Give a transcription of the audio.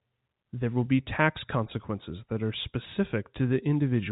There will be tax consequences that are specific to individual